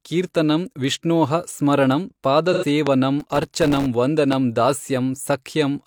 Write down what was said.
ಕೀರ್ತನಂ ವಿಷ್ಣೋಃ ಸ್ಮರಣಂ ಪಾದಸೇವನಮ್ ಅರ್ಚನಂ ವಂದನಂ ದಾಸ್ಯಂ ಸಖ್ಯಂ